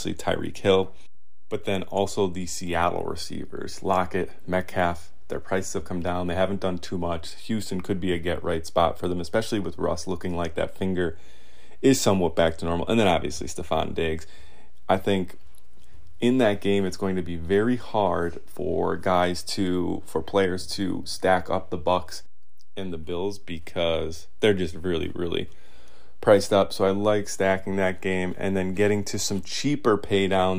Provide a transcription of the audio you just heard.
Tyreek Hill, but then also the Seattle receivers, Lockett, Metcalf. Their prices have come down. They haven't done too much. Houston could be a get right spot for them, especially with Russ looking like that finger is somewhat back to normal. And then obviously Stefon Diggs. I think in that game, it's going to be very hard for guys to, for players to stack up the Bucks and the Bills because they're just really, really priced up. So I like stacking that game and then getting to some cheaper paydowns